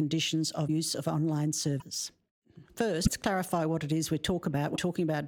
conditions of use of online services. First, let's clarify what it is we talk about talking about